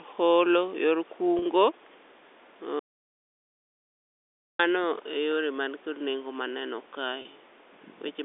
holo, yor kungo. mano e yore man kod nengo maneno kae, weche